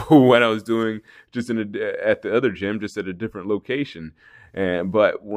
what I was doing just in a, at the other gym, just at a different location. And, but